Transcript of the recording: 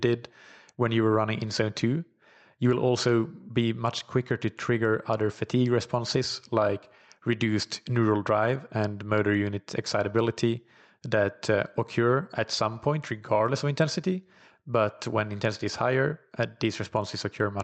did when you were running in zone two. You will also be much quicker to trigger other fatigue responses like reduced neural drive and motor unit excitability that uh, occur at some point, regardless of intensity. But when intensity is higher, uh, these responses occur